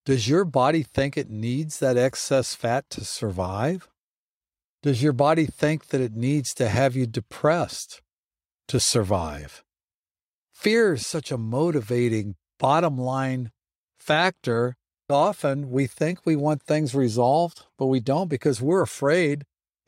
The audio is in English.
Does your body think it needs that excess fat to survive? Does your body think that it needs to have you depressed to survive? Fear is such a motivating bottom line factor. Often we think we want things resolved, but we don't because we're afraid